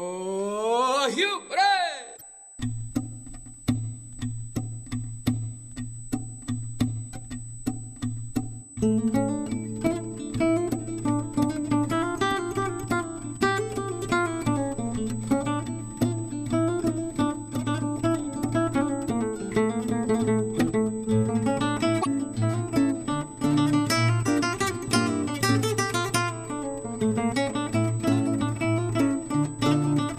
you.